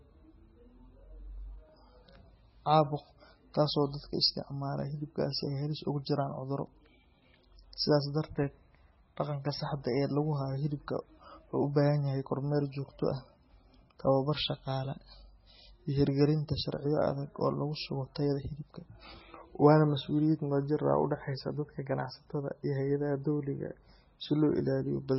caabuq, taas oo dadka isticmaala hilibkaasi ay halis ugu jiraan cudurro. Sidaas darteed, dhaqanka saxda ah ee lagu hayo hilibka wuxuu u baahan yahay kormeer joogto ah, tababar shaqaalaha, iyo hirgelinta sharciyo adag oo lagu sugo tayada hilibka. Waana masuuliyad wadajir ah oo u dhaxaysa dadka, ganacsatada, iyo hay’adaha dowliga ah si loo ilaaliyo